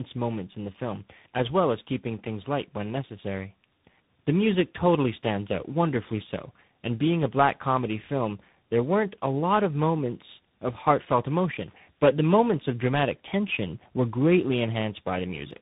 moments in the film, as well as keeping things light when necessary. The music totally stands out, wonderfully so, and being a black comedy film, there weren't a lot of moments of heartfelt emotion, but the moments of dramatic tension were greatly enhanced by the music.